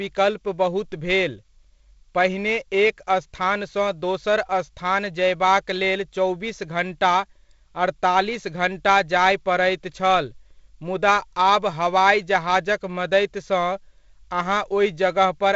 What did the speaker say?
विकल्प बहुत भेल, पहिने एक स्थानसँ दोसर स्थान जायबाकलेल चौबीस घण्टा, अड़तालीस घण्टा जाय पड़ैत छल मुदा आब हवाइ जहाजक मदतिसँ अहाँ ओहि जगहपर